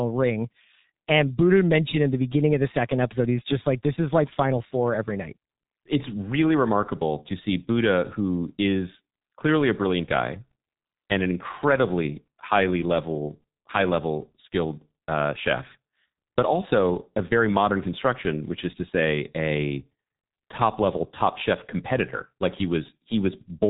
ring. And Buddha mentioned in the beginning of the second episode, he's just like, this is like Final Four every night. It's really remarkable to see Buddha, who is clearly a brilliant guy and an incredibly highly level, high level skilled uh, chef, but also a very modern construction, which is to say a top level top chef competitor like he was he was born